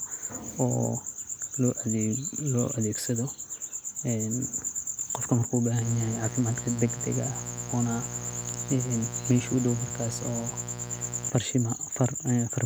oo lo adegsado qofka marku ubahan yahay cafimad dhag dhag ah ona meeesha udow markas